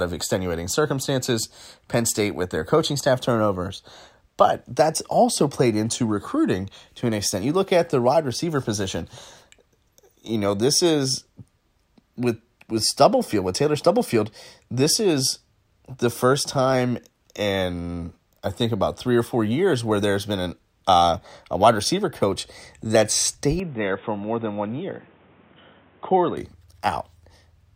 of extenuating circumstances. Penn State with their coaching staff turnovers. But that's also played into recruiting to an extent. You look at the wide receiver position. You know, this is with with Stubblefield, with Taylor Stubblefield, this is the first time in I think about three or four years where there's been an, uh, a wide receiver coach that stayed there for more than one year. Corley out,